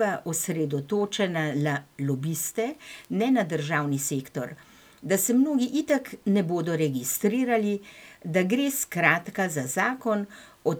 osredotočena na lobiste, ne na državni sektor, da se mnogi itak ne bodo registrirali, da gre, skratka, za zakon,